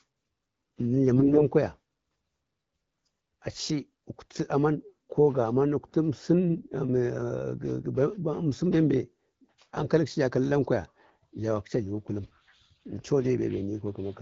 əmdən jlamu ənnom kwaya achi uktu aman ko gaman uktu əmsən bembe ankaləkchi ja kallam kwaya jlawakchi ajluwu kulum. əmcho bewbe miko kama